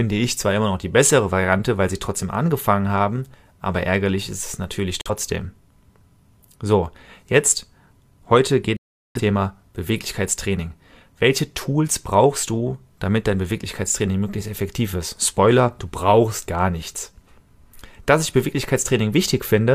ich zwar immer noch die bessere Variante, weil sie trotzdem angefangen haben, aber ärgerlich ist es natürlich trotzdem. So, jetzt, heute geht Thema Beweglichkeitstraining. Welche Tools brauchst du, damit dein Beweglichkeitstraining möglichst effektiv ist? Spoiler, du brauchst gar nichts. Dass ich Beweglichkeitstraining wichtig finde,